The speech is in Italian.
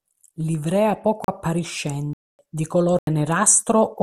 Livrea poco appariscente, di colore nerastro o